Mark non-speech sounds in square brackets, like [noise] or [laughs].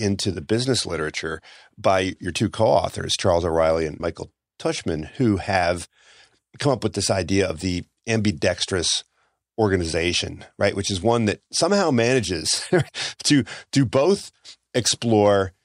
into the business literature by your two co authors, Charles O'Reilly and Michael Tushman, who have come up with this idea of the ambidextrous organization, right? Which is one that somehow manages [laughs] to do both explore